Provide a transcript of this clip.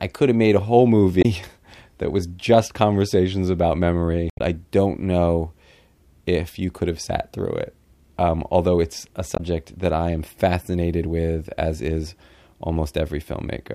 I could have made a whole movie that was just conversations about memory, I don't know if you could have sat through it. Um, although it's a subject that I am fascinated with, as is almost every filmmaker.